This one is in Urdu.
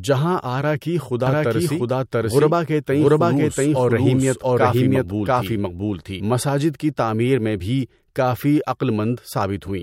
جہاں آرا کی خدا ترسی، غربا کے تئیں خلوص و رحیمیت کافی مقبول تھی۔ مساجد کی تعمیر میں بھی کافی عقل مند ثابث ہوئیں۔